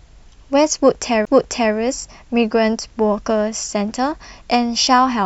Westwood Terrace Migrant Workers Centre and Shell